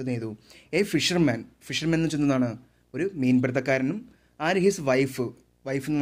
എന്ത് ചെയ്തു A fisherman fisherman എന്ന് വെച്ചാൽ എന്താണ് ഒരു മീൻപിടുത്തക്കാരനും ആര് ഹിസ് വൈഫ് വൈഫ്